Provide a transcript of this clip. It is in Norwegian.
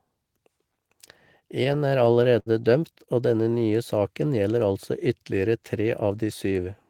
En er allerede dømt, og denne nye saken gjelder altså ytterligere tre av de syv.